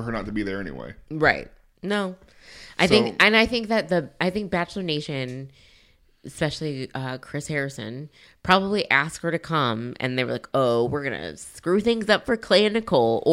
her not to be there anyway. Right. No. I so, think and I think that the I think Bachelor Nation especially uh, Chris Harrison probably asked her to come and they were like, "Oh, we're going to screw things up for Clay and Nicole